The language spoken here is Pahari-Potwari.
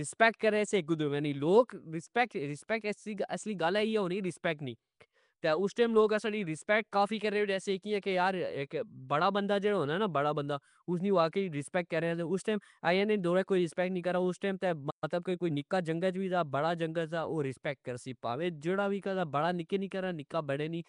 رسپیکٹ کرنے سے اک دوے نی. لوک رسپیکٹ اسی اصلی گل ایہ ہونی رسپیکٹ نی تہ اس ٹئم لوک اسا نی رسپیکٹ کافی کرنے ہونے سے, کیا کہ یار اک بڑا بندا جیڑا ہونا نا بڑا بندا اسنی واقع رسپیکٹ ٍکرنے سے .اج نے دور وچ تہ کوئی رسپیکٹ نی کرنا اس ٹئم تہ کوئی نکا جنگت وی سا بڑا جنگت وی سا او رسپیکٹ کرسی نکا وی سا